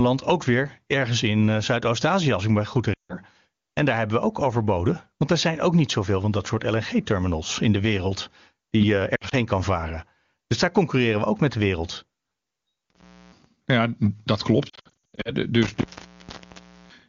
land ook weer ergens in eh, Zuidoost-Azië, als ik me goed herinner. En daar hebben we ook overboden, want er zijn ook niet zoveel van dat soort LNG-terminals in de wereld die je hm. eh, ergens heen kan varen. Dus daar concurreren we ook met de wereld. ja dat klopt. dus,